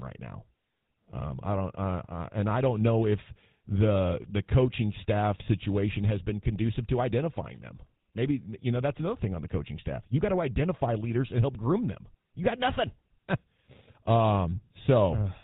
right now. Um, I don't, uh, uh, and I don't know if the the coaching staff situation has been conducive to identifying them. Maybe you know that's another thing on the coaching staff. You got to identify leaders and help groom them. You got nothing. um, so,